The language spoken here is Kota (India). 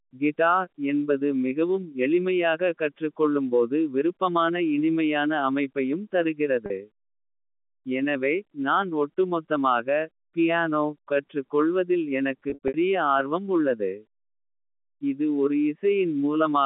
என்பது மிகவும் எளிமையாக. கற்றுக்கொள்ளும்போது விருப்பமான இனிமையான. அமைப்பையும் தருகிறது எனவே நான் ஒட்டுமொத்தமாக. கற்றுக் கொள்வதில் எனக்கு பெரிய ஆர்வம் உள்ளது. இது ஒரு இசையின் மூலமாக